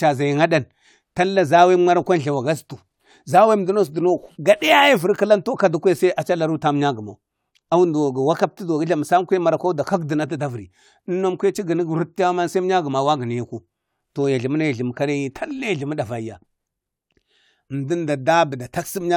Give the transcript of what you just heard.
zayi aɗan, talla zayik marakwan jlawaga asdu, zawem duno gəɗe yaye vərə galanto kwaya sai achi rutan əmnya gəmau, awun duwo gə wakaptu gə jlamu san na marakwau da kagdi na acid a vəri, əmmano kwaya a tə vəni garəkta yauman əmnyagəmau ekgəne yeeko. To yajləna ya jlami kareni talla ya jlumi davayya. əmdan da dabi da taksa